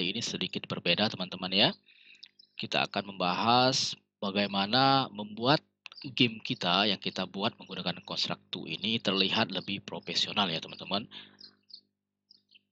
ini sedikit berbeda teman-teman ya. Kita akan membahas bagaimana membuat game kita yang kita buat menggunakan konstruktu ini terlihat lebih profesional ya teman-teman.